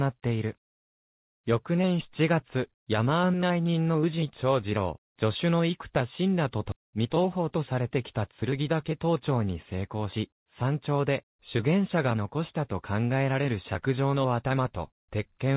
っている。翌年7月、山案内人の宇治長次郎、助手の生田信羅と共未踏法とされてきた剣岳登頂に成功し、山頂で修験者が残したと考えられる尺状の頭と鉄剣